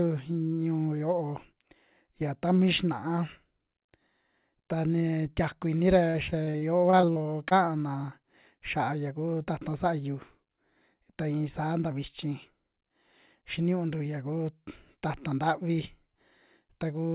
in ñu'u yo'o ya ta mi xina'a ta ni tiaku ini ra xaya yoo va loo kana xa'a ya kuu ta'ta sayu, ta ii saa nta vichi xiniuntu ya kuut ta'ta ntavi, takuu